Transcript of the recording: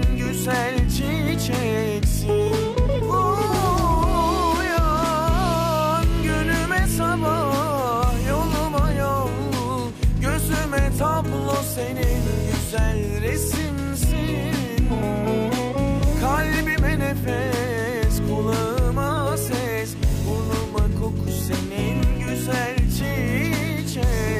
güzel çiçeksin Uyan günüme sabah Yoluma yol Gözüme tablo senin